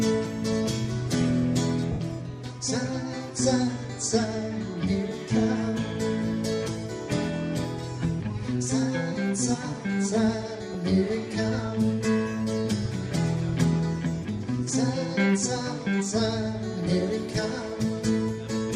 Sun, sun, sun. time, here it comes. Time, time, time, here it comes.